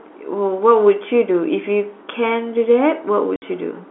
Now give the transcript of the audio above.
oh what would you do if you can do that what would you do